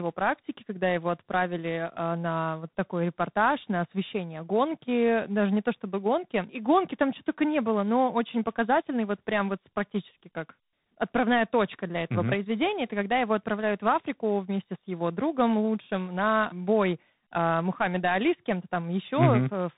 его практике, когда его отправили э, на вот такой репортаж, на освещение гонки. Даже не то чтобы гонки. И гонки там что только не было, но очень показательный, вот прям вот практически как отправная точка для этого mm произведения. Это когда его отправляют в Африку вместе с его другом лучшим на бой э, Мухаммеда Али с кем-то там еще, mm